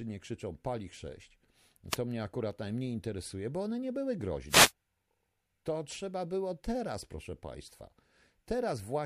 nie krzyczą pali chrześć. To mnie akurat najmniej interesuje, bo one nie były groźne. To trzeba było teraz, proszę Państwa. Teraz właśnie,